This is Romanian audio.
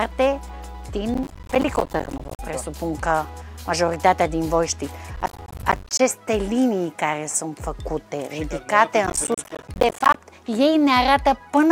parte din Veliko da. presupun că majoritatea din voi știți, aceste linii care sunt făcute, ridicate în sus, de fapt, ei ne arată până